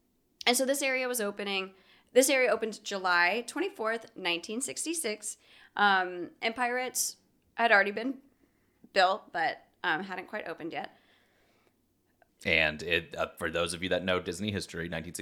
and so this area was opening. This area opened July 24th, 1966. Um, and Pirates had already been built, but um, hadn't quite opened yet. And it, uh, for those of you that know Disney history, 1966,